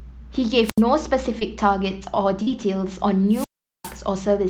he gave no specific target or details on or